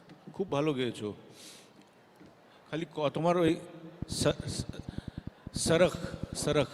খুব ভালো গেয়েছো খালি তোমার ওই সরখ সরখ